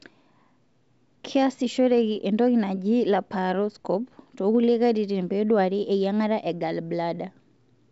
kiasishoreki entoki naaji laparoscope tokulie katitin peduari eyiangata e gallbaladder.